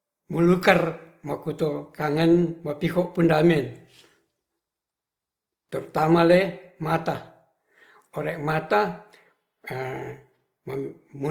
melekar makuto kangen mapiho pundangen teptamale mata, ore mata me